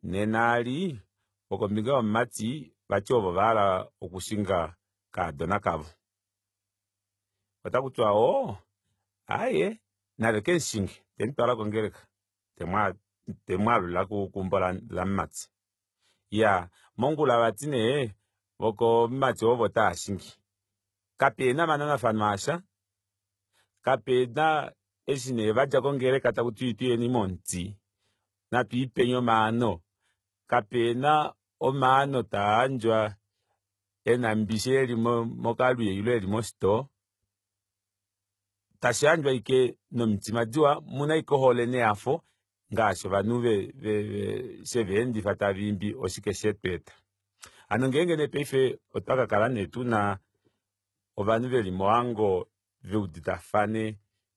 Nena eli vokombinga yomumati vati ovo vahala okushinga okakadona kavo otakutiwa oo aaye navekemushinge temutwala kongeleka temwaalula keumbo lomumati iyaa mongula vati nee vokomumati ovo tavashingi kapena omananafano asha kapena eshi nee vadja mongeleka takutiwa ituyeni momuti natwiipeni omaano kapena omaano taayandjwa ena mbishi eli mokalwiyo ile eli moshiitoo tashiyandjwa ashike nomitima diwa muna ashike ombili nehafo ngaashi ovanhu sheveendifa tavaimbi oshike shetweeta hano nee paife otwa kakala nee tuna ovanhu veli mohango veuditafane